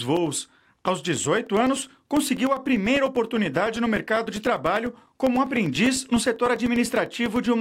voos. Aos 18 anos, conseguiu a primeira oportunidade no mercado de trabalho como aprendiz no setor administrativo de